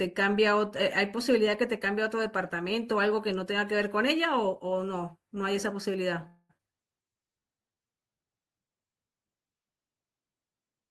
te cambie a ot- eh, hay posibilidad que te cambie a otro departamento, algo que no tenga que ver con ella o, o no, no hay esa posibilidad.